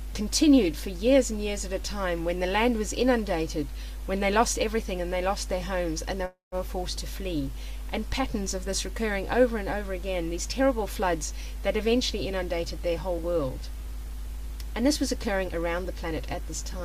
continued for years and years at a time when the land was inundated, when they lost everything and they lost their homes and they were forced to flee. And patterns of this recurring over and over again, these terrible floods that eventually inundated their whole world. And this was occurring around the planet at this time.